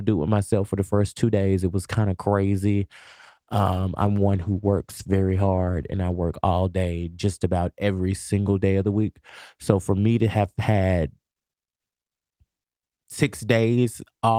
do with myself for the first two days. It was kind of crazy. Um, I'm one who works very hard and I work all day, just about every single day of the week. So for me to have had six days